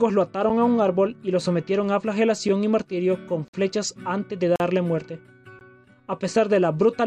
lo ataron a un árbol y lo sometieron a flagelación y martirio con flechas antes de darle muerte. A pesar de la brutalidad